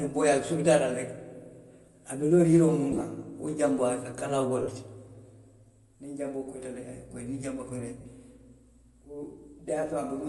tunboo ye a kiŋ, ite a je la, a be looriŋ yiroo miŋ kaŋ. wo janboo a ka kalaŋ wo le la. Niŋ janboo koyita. de, a ye koyi, niŋ janboo koyita. wo daafeŋo a ka miŋ, fo